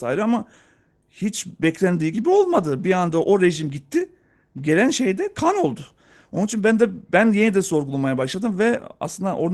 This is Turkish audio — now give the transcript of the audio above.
vesaire ama hiç beklendiği gibi olmadı. Bir anda o rejim gitti, gelen şey de kan oldu. Onun için ben de ben yine de sorgulamaya başladım ve aslında onu